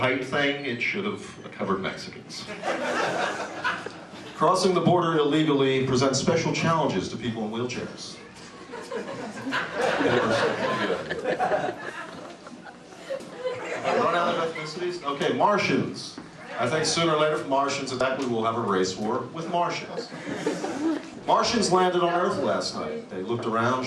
height thing, it should have covered Mexicans. Crossing the border illegally presents special challenges to people in wheelchairs. Okay, Martians. I think sooner or later, if Martians attack, we will have a race war with Martians. Martians landed on Earth last night. They looked around,